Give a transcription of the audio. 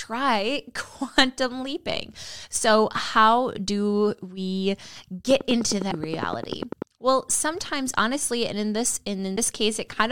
try quantum leaping. So, how do we get into that reality? Well, sometimes honestly, and in this and in this case, it kind